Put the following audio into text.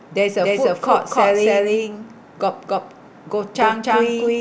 There IS A Food Court Selling Gob Gobchang Gui